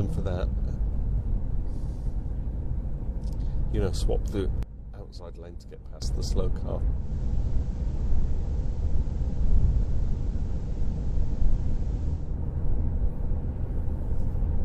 for that. You know, swap the outside lane to get past the slow car.